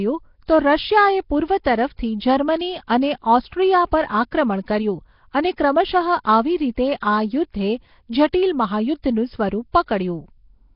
કર્યું તો રશિયાએ પૂર્વ તરફથી જર્મની અને ઓસ્ટ્રિયા પર આક્રમણ કર્યું અને ક્રમશઃ આવી રીતે આ યુદ્ધએ જટીલ મહાયુદ્ધનું સ્વરૂપ પકડ્યું.